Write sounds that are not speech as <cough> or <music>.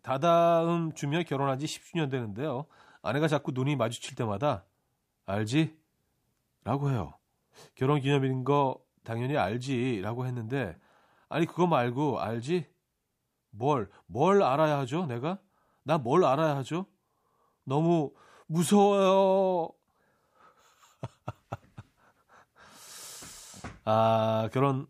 다다음 주면 결혼한 지 10주년 되는데요. 아내가 자꾸 눈이 마주칠 때마다, 알지? 라고 해요. 결혼 기념일인 거 당연히 알지? 라고 했는데, 아니, 그거 말고, 알지? 뭘, 뭘 알아야 하죠, 내가? 나 뭘 알아야 하죠? 너무 무서워요. <laughs> 아,